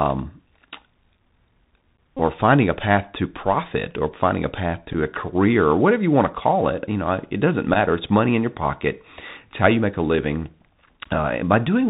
Um, or finding a path to profit or finding a path to a career or whatever you want to call it, you know, it doesn't matter. It's money in your pocket, it's how you make a living. Uh, and by doing